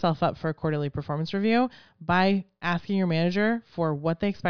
yourself up for a quarterly performance review by asking your manager for what they expect